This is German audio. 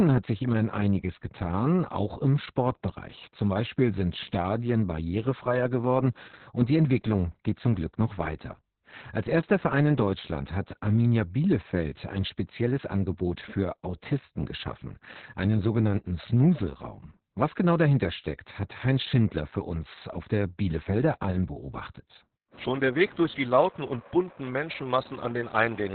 hat sich immerhin einiges getan, auch im Sportbereich. Zum Beispiel sind Stadien barrierefreier geworden und die Entwicklung geht zum Glück noch weiter. Als erster Verein in Deutschland hat Arminia Bielefeld ein spezielles Angebot für Autisten geschaffen, einen sogenannten Snuselraum. Was genau dahinter steckt, hat Heinz Schindler für uns auf der Bielefelder Alm beobachtet. Schon der Weg durch die lauten und bunten Menschenmassen an den Eingängen